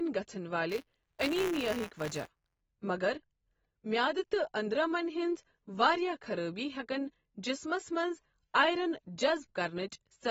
کِنۍ گژھن والہِ انیٖمیاہک وجہ، مگر میٛادٕ تہٕ أنٛدرمن ہنٛز واریاہ خرٲبی ہیٛکن جِسمس منٛز آیرن جذٕب کرنٕچ